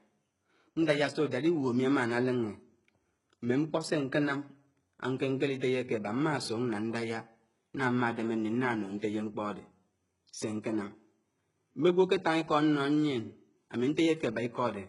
ñdáyá so dát íwuò ámì ámáná áléné. Mmé mkpó sé áñkénàm áñké añkéùteye ké ábá mmá ñsùùg nna ñdáyá náhá mma démé ñli nà ñná nuñ ntéyé mkpó ádé sé ñkenám. Mé ágwò áké táñ. Íkó ǎnnó ñyién. ámí ñtéyéké ábá íkó áde